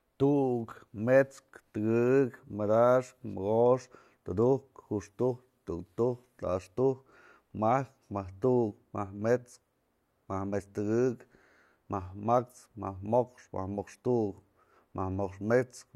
Tu'uk, mets'kë, tëgëk, madaxkë, mogoxkë, tudujkë, juxtujkë, tuktujk, taxtujk, majkë, majk tu'uk, majk mets'kë, majk mets'kë tëgëk, majk ma'ax, majk mo'ox, majk mo'ox tu'uk, majk mo'ox mets'kë,